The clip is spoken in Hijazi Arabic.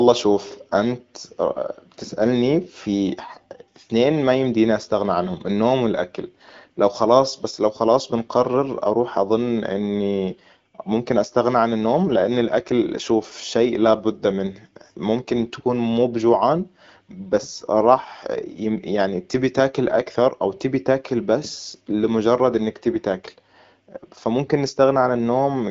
شوف أنت بتسألني في إثنين ما يمديني استغنى عنهم النوم والأكل لو خلاص بس لو خلاص بنقرر أروح أظن إني ممكن استغنى عن النوم لأن الأكل شوف شيء لابد منه ممكن تكون موب جوعان بس راح يعني تبي تاكل اكثر او تبي تاكل بس لمجرد إنك تبي تاكل. فممكن نستغنى عن النوم